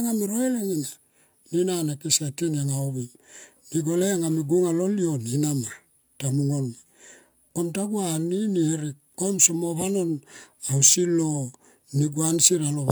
anga me roi leng ena kese teni anga ohvem negole anga me go anga lol yo na nena ma ta mung on ma. Kom ta gua anini herek kom somo vanon mo silo negu nsier ausi lo